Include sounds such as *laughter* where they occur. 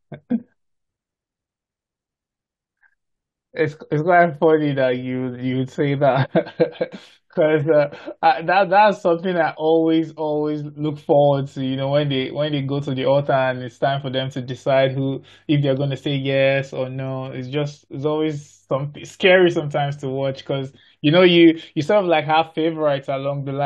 *laughs* It's it's quite funny that you you would say that *laughs* because uh, I, that that's something I always always look forward to. You know, when they when they go to the altar and it's time for them to decide who if they're going to say yes or no. It's just it's always something scary sometimes to watch because you know you you sort of like have favorites along the line